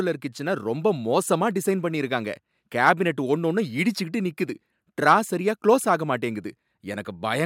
கிச்சனை ரொம்ப மோசமா டிசைன் பண்ணி இருக்காங்க, கேபினட் ஒன்னோன்னும் இடிச்சுட்டு நிக்குது, ட்ரா சரியா குளோஸ் ஆக மாட்டேங்குது, எனக்கு பயங்கர